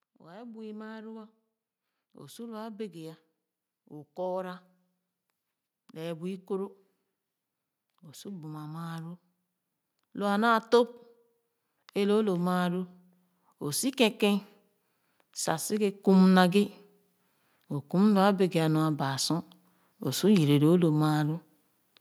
wɛɛ bui maa lo ah osu lo abeke ah o korga ra lee bu ikoro o su buma maalo lo a naa tōp ē loo lo maaloo o si kèn kèn sa se kèn kum maghe o kum lo a bekè nua baa sor o su yere loo lo maalo